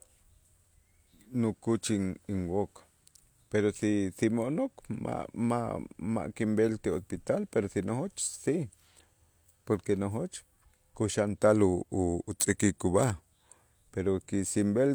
nukuch inwok pero si. si mo'nok ma' ma' ma' kinb'el ti hospital, pero si nojoch si, porque nojoch kuxa'antal u- utz'äkik ub'aj, pero qui si inb'el